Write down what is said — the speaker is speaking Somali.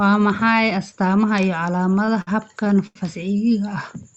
Waa maxay astamahaa iyo calaamadaha xabkan fascikiga ah?